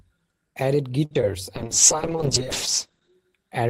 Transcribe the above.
added guitars and Simon Jeffes